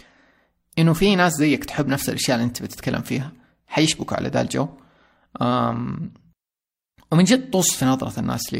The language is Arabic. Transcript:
انه في ناس زيك تحب نفس الاشياء اللي انت بتتكلم فيها حيشبكوا على ذا الجو أم ومن جد طص في نظرة الناس